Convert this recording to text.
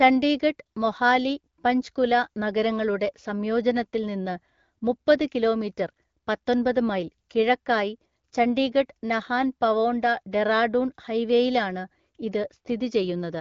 ചണ്ഡീഗഢ് മൊഹാലി പഞ്ച്കുല നഗരങ്ങളുടെ സംയോജനത്തിൽ നിന്ന് മുപ്പത് കിലോമീറ്റർ (പത്തൊന്‍പത് മൈൽ) കിഴക്കായി ചണ്ഡീഗഢ് നഹാൻ പവോണ്ട ഡെറാഡൂൺ ഹൈവേയിലാണ് ഇത് സ്ഥിതിചെയ്യുന്നത്.